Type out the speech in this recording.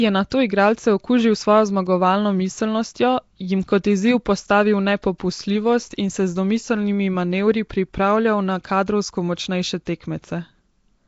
je nato igralce okužil s svojo zmagovalno miselnostjo, jim kot izziv postavil nepopustljivost in se z domiselnimi manevri pripravljal na kadrovsko močnejše tekmece.